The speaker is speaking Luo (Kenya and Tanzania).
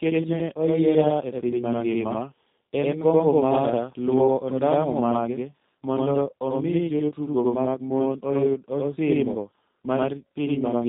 nikech ne oyiera e piny mangima, en gombo mara luwo ondamo mage mondo omi jotugo mag mon oyud osimbo mar piny mangima